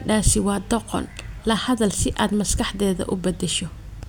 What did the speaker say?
Gabadhaasi waa doqon, la hadal si aad maskaxdeeda u beddesho.